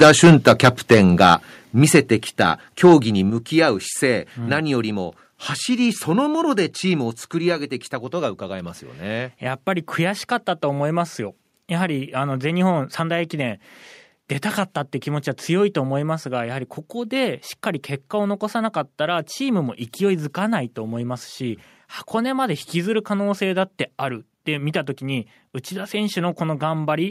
田俊太キャプテンが見せてきた競技に向き合う姿勢、うん、何よりも走りそのものでチームを作り上げてきたことが伺えますよねやっぱり悔しかったと思いますよやはりあの全日本三大駅伝出たかったって気持ちは強いと思いますがやはりここでしっかり結果を残さなかったらチームも勢いづかないと思いますし箱根まで引きずる可能性だってあるって見た時に内田選手のこの頑張り